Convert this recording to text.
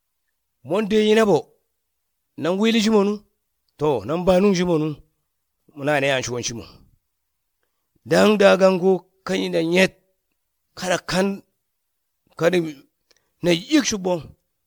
mon de yinaɓo nan wili shimonu to nang ba nuŋ shimo nu na neha shon shimo dang dagangko kanina yet kana kan kani na yik shuɓɓo,